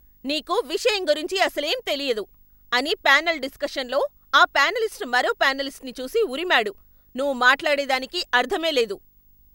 నీకు విషయం గురించి అసలేం తెలియదు, అని ప్యానెల్ డిస్కషన్లో ఆ ప్యానేలిస్ట్ మరో ప్యానేలిస్ట్ని చూసి ఉరిమాడు, నువ్వు మాట్లాడే దానికి అర్థమే లేదు.